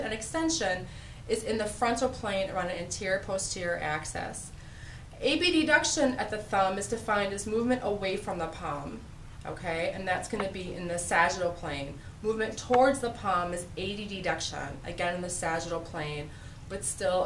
and extension is in the frontal plane around an anterior-posterior axis. AB deduction at the thumb is defined as movement away from the palm okay, and that's going to be in the sagittal plane. Movement towards the palm is 80 adduction, again in the sagittal plane, but still